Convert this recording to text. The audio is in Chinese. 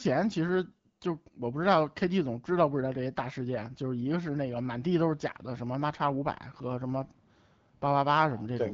前其实。就我不知道 KT 总知道不知道这些大事件，就是一个是那个满地都是假的，什么叉五百和什么八八八什么这种